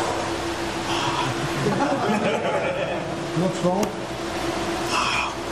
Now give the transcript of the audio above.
Not strong. Strong.